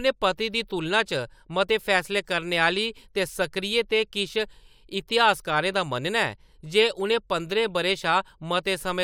पति दी तुलना च मते फैसले करने आह्‌‌ली ते सक्रिय, ते किश इतिहासकारें दा मन्नना ऐ जे उ'नें पंदरें बʼरें शा मते समें